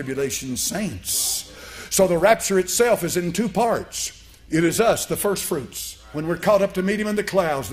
tribulation saints. So the rapture itself is in two parts it is us, the first fruits. When we're caught up to meet him in the clouds,